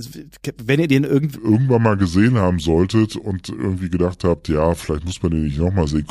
also, wenn ihr den irgend, irgendwann mal gesehen haben solltet und irgendwie gedacht habt, ja, vielleicht muss man den nicht nochmal sehen,